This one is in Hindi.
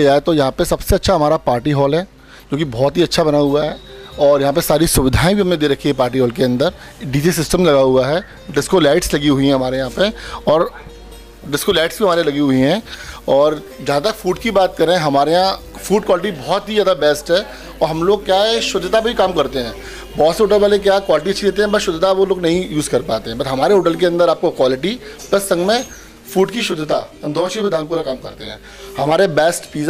जाए तो यहाँ पे सबसे अच्छा हमारा पार्टी हॉल है जो कि बहुत ही अच्छा बना हुआ है और यहाँ पे सारी सुविधाएं भी हमने दे रखी है पार्टी हॉल के अंदर डीजे सिस्टम लगा हुआ है डिस्को लाइट्स लगी हुई हैं हमारे यहाँ पे और डिस्को लाइट्स भी हमारे लगी हुई हैं और जहाँ तक फूड की बात करें हमारे यहाँ फूड क्वालिटी बहुत ही ज़्यादा बेस्ट है और हम लोग क्या है शुद्धता भी काम करते हैं बहुत से होटल वाले क्या क्वालिटी अच्छी देते हैं बस शुद्धता वो लोग नहीं यूज़ कर पाते हैं बट हमारे होटल के अंदर आपको क्वालिटी प्लस संग में फूड की शुद्धता हम दोनों चीज़ दाम पूरा काम करते हैं हमारे बेस्ट पिज़्ज़ा